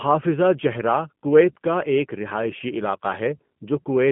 محافظہ Jahra Kuwait کا ایک رہائشی علاقہ ہے جو کویت